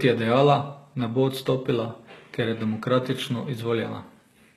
je dejala, ne bo odstopila, ker je demokratično izvoljena.